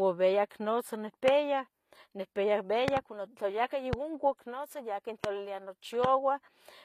uo viyac notzon nicpiyaya, nicpiya veyac tla yacah yovac oncan notzon, niquintlaleleya nocxeua,